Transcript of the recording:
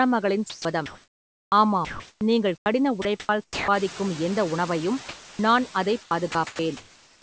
மணமகளின் சபதம்: ஆமாம், நீங்கள் கடின உழைப்பால் சம்பாதிக்கும் எந்த உணவையும், நான் அதைப் பாதுகாப்பேன்,